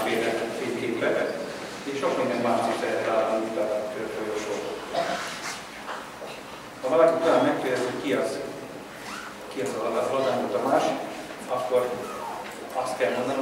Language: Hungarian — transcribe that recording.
Tamásféle fényképet, és sok minden mást is lehet látni itt a folyosón. Ha valaki talán megkérdezi, hogy ki az, ki az a Ladány Tamás, akkor azt kell mondanom,